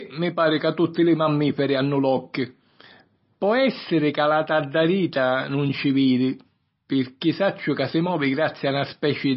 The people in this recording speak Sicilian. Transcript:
mi pari ca tutti li mammìferi hannu l'occhi. Po èssiri ca la taddarita nun ci vidi pirchì sacciu ca si movi grazi a na speci